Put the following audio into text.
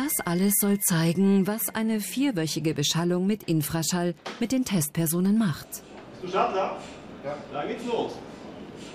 Das alles soll zeigen, was eine vierwöchige Beschallung mit Infraschall mit den Testpersonen macht. Bist du startklar? Ja. Dann geht's los.